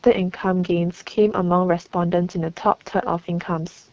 income gains came among respondents in the top third of incomes